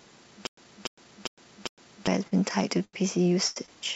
has been tied to P C usage